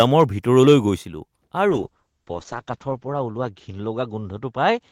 গুদামৰ ভিতৰলৈ গৈছিলো আৰু পচা কাঠৰ পৰা ওলোৱা ঘিণ লগা গোন্ধটো পাই